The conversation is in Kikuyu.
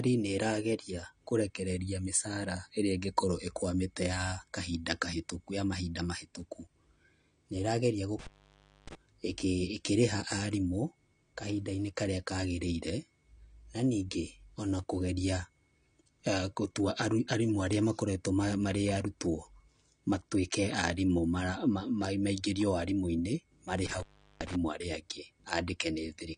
nĩ ĩrageria kũrekereria mĩcara ĩrĩa ĩngĩkorwo ĩkwamĩte ya kahinda kahĩtũku ya mahinda mahĩtũku. Na ĩrageria ĩkĩrĩha arimũ kahinda-inĩ karĩa kagĩrĩire, na ningĩ ona kũgeria gũtua arimũ arĩa makoretwo marĩ arutwo matuĩke arimũ maingĩriao warimũ-inĩ marĩhagwo arimũ arĩa angĩ, andĩke nĩ